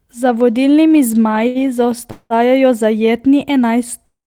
Za vodilnimi zmaji zaostajajo zajetni enajst